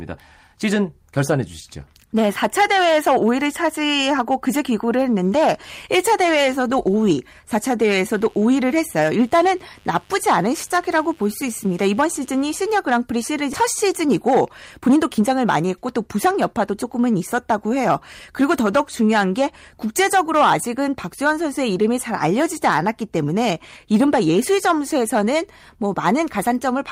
시즌 결산해 주시죠. 네, 4차 대회에서 5위를 차지하고 그제 기구를 했는데 1차 대회에서도 5위, 4차 대회에서도 5위를 했어요. 일단은 나쁘지 않은 시작이라고 볼 수 있습니다. 이번 시즌이 시니어 그랑프리 시리즈를 첫 시즌이고 본인도 긴장을 많이 했고 또 부상 여파도 조금은 있었다고 해요. 그리고 더더욱 중요한 게 국제적으로 아직은 박주현 선수의 이름이 잘 알려지지 않았기 때문에 이른바 예술 점수에서는 뭐 많은 가산점을